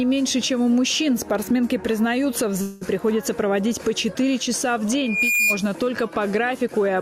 меньше, чем у мужчин. Спортсменки признаются, в зале приходится проводить по 4 часа в день. Пить можно только по графику и